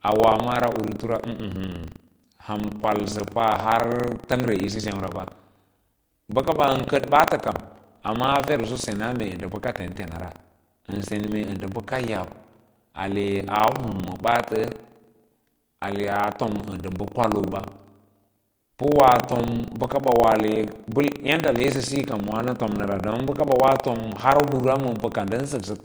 A woa mara urutura əə̃ ə̌ə̌ hə̌ə̌ han kwalsə har lən gere isi semraɓa bəkaɓa ən kəɗ ɓaatə kam amma fer usu se ne mee ko nɗə bəka tenten ara ən sen mee ndə bəka yab aa kong ma baatə a le a a tom ndə bə kasalo ba pə woa tom bəkaba ale díira yadda le suya wǎno tom nəra don bəka da woa fom aa hura mambə ka ndən səksə